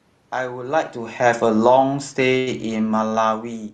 I would like to have a long stay in Malawi